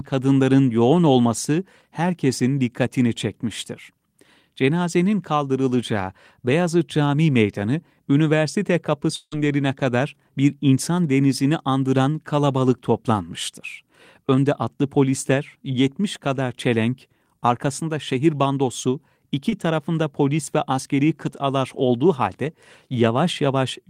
kadınların yoğun olması herkesin dikkatini çekmiştir cenazenin kaldırılacağı Beyazıt Cami Meydanı, üniversite kapısı önlerine kadar bir insan denizini andıran kalabalık toplanmıştır. Önde atlı polisler, 70 kadar çelenk, arkasında şehir bandosu, iki tarafında polis ve askeri kıtalar olduğu halde yavaş yavaş